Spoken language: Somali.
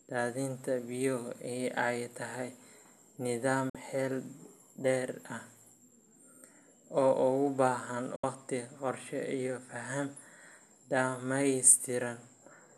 daadinta biyo ee ay tahay nidaam xeel dheer leh oo u baahan waqti, qorshe, iyo faham dhammaystiran